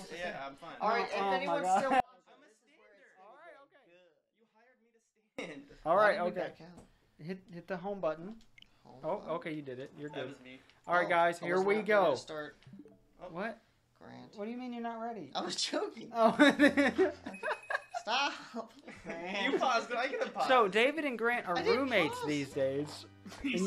yeah, I'm fine. All right, if oh anyone's still stand. All right, okay. Hit hit the home button. Hold oh, on. okay, you did it. You're good. All right, oh, guys, here we go. Start. Oh. What? Grant. What do you mean you're not ready? I was joking. Oh. Stop. You paused it. I get a pause? So David and Grant are roommates pause. these days, and